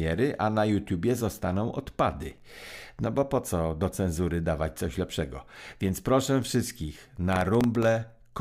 premiery, a na YouTubie zostaną odpady. No bo po co do cenzury dawać coś lepszego? Więc proszę wszystkich na rumble.com